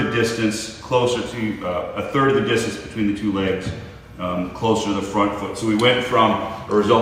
the distance closer to, uh, a third of the distance between the two legs, um, closer to the front foot. So we went from a resultant